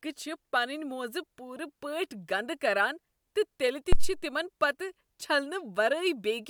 چھ پنٕنۍ موزٕ پورٕ پٲٹھۍ گندٕ کران تہٕ تیلِہ تِہ چھ تِمن پتہٕ چھلنہٕ ورٲے بیکِہ